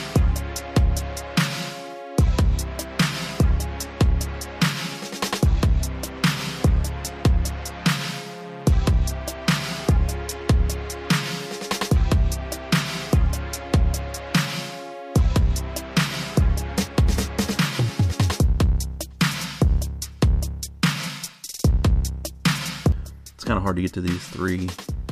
hard to get to these three